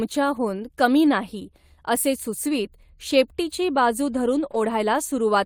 तुमच्याहून कमी नाही असे सुचवीत शेपटीची बाजू धरून ओढायला सुरवात